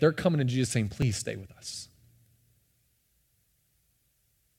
they're coming to Jesus saying, Please stay with us.